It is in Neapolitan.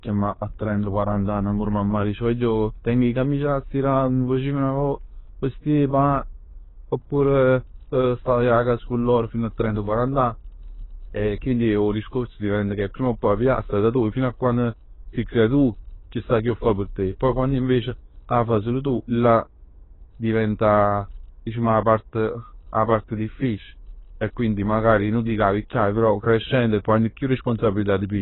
chiamà a trenta quarant'anni ancora a mammà. Dici vagliò teng 'e cammis da stirà come facev 'na vot, mi stiri 'e pann? Oppure staje a casa cu loro fino a trenta quarant'anni e quindi 'o discorso diventa che prima o poi uno adda piglià 'a strada soja. Fino a quando sì creatur ci sta chi 'o fa p' te, pò quann invece 'a fa sul tu, là diventa dicimm 'a parte, 'a parte difficile e quindi magari nun dico 'a vecchiaia, però crescenn quante chiù responsabilità ti